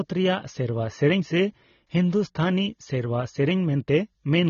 ᱨᱮᱭᱟᱜ ᱥᱮᱨᱣᱟ ᱥᱮᱨᱮᱧ ᱥᱮ ᱦᱤᱱᱫᱩᱥᱛᱷᱟᱹᱱᱤ ᱥᱮᱨᱣᱟ ᱥᱮᱨᱮᱧ ᱢᱮᱱᱛᱮ ᱢᱮᱱ